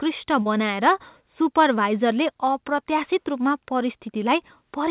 उत्कृष्ट बनाएर सुपरवाइजरले अप्रत्याशित रूपमा परिस्थितिलाई